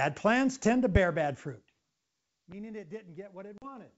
Bad plans tend to bear bad fruit, meaning it didn't get what it wanted.